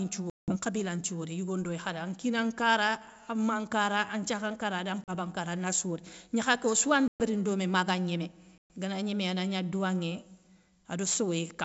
nthiou khabila nthiou wori yougo ndo yakharé, an kina nkara, an mah nkara an nthiakha nkara ada mpaba nkara anassou wori. Gnakha ké ossouwani débérini domé ma ga gnémé, gana gnémé ana gna douwanŋé, ado sowoyé